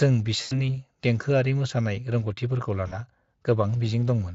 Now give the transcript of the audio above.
जों बिसोरनि देंखोआरि मोसानाय रोंग'थिफोरखौ लाना गोबां मिजिं दंमोन।